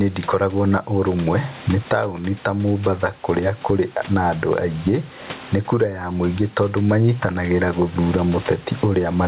ndĩkoragwo na ũrũmwe ni taũni ta Mombatha kũrĩa kũrĩ na andũ aingĩ, nĩ kura ya mũingĩ tondũ manyitanagĩra gũthuura mũteti ũrĩa